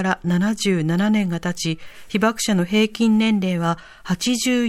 ら77年が経ち、被爆者の平均年齢は84